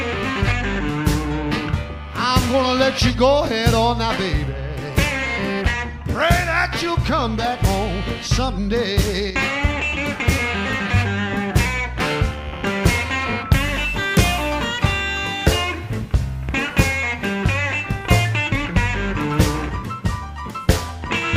I'm gonna let you go ahead on now, baby. Pray that you'll come back home someday.